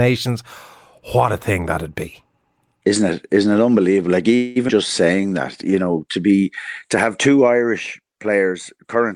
Nations. What a thing that'd be! Isn't it? Isn't it unbelievable? Like even just saying that, you know, to be to have two Irish players currently